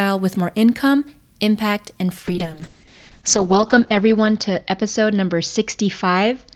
with more income, impact, and freedom. So, welcome everyone to episode number 65